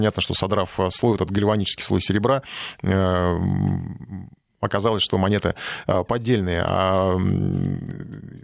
понятно, что содрав э, слой, этот гальванический слой серебра, э, оказалось, что монеты поддельные. А